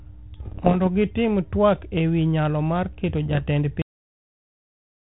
mondo gitim tuak e wi nyalo mar keto jatend